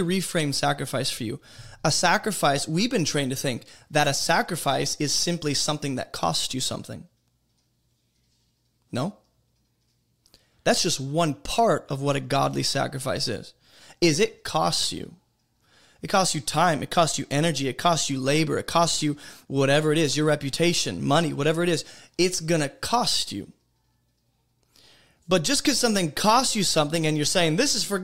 reframe sacrifice for you a sacrifice, we've been trained to think that a sacrifice is simply something that costs you something. No? That's just one part of what a godly sacrifice is. Is it costs you. It costs you time, it costs you energy, it costs you labor, it costs you whatever it is, your reputation, money, whatever it is. It's going to cost you. But just because something costs you something and you're saying this is for